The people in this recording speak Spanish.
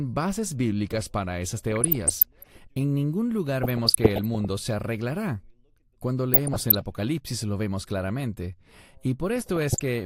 bases bíblicas para esas teorías. En ningún lugar vemos que el mundo se arreglará. Cuando leemos el Apocalipsis lo vemos claramente. Y por esto es que